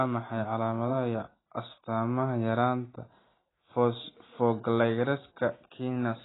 maxay calaamadaha iyo astaamaha yaraanta Phosphoglyceratka kinaska?